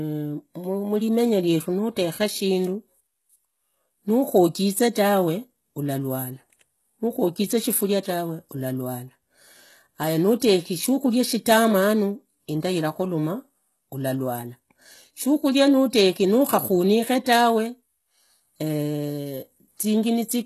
Murimenya ryeru nikhuteriha shindu, nakhujize tawe ulawala, nukhojize shifulia tawe ulawala, haya nuterihi shikhulia shitamana inda ilakhuluma ulalwala, shukhulia nuterihi nukhaknunikha tawe zinjini